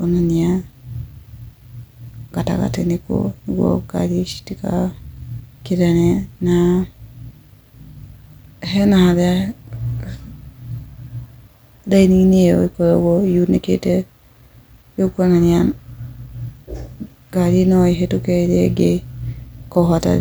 yakuonania gatagatĩ nĩguo ngari ici citigakĩrane, na hena harĩa raini-inĩ ĩyo ĩkoragwo yunĩkĩte kuonania ngari no ĩhetũke ĩrĩa ĩngĩ, korwo